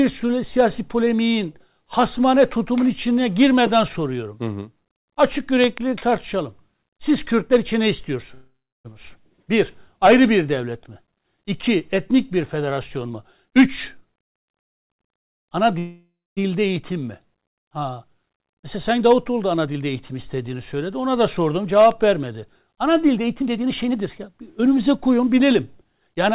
siyasi polemiğin hasmane tutumun içine girmeden soruyorum. Hı hı. Açık yürekli tartışalım. Siz Kürtler için ne istiyorsunuz? Bir, ayrı bir devlet mi? İki, etnik bir federasyon mu? Üç, ana dilde eğitim mi? Ha. Mesela sen Davutoğlu da ana dilde eğitim istediğini söyledi. Ona da sordum cevap vermedi. Ana dilde eğitim dediğiniz şey nedir? ya? Önümüze koyun bilelim. Yani